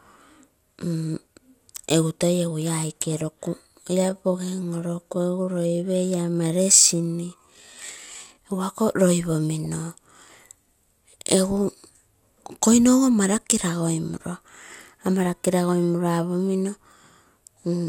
egu toi laa popen orokuu loipei laa merasini. Egu akoo loi pominoo, egu koino ogo ama rakilai goi murou, ama rakiragoimuro